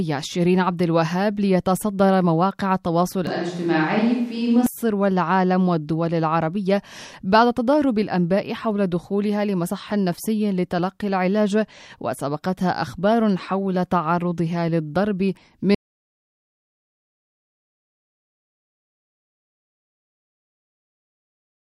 شيرين عبد الوهاب ليتصدر مواقع التواصل الاجتماعي في مصر والعالم والدول العربيه بعد تضارب الانباء حول دخولها لمصح نفسي لتلقي العلاج وسبقتها اخبار حول تعرضها للضرب من